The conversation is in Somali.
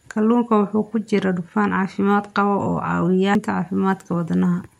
Kalluunka waxaa ku jira dufan caafimaad qaba oo caawiya caafimaadka wadnaha.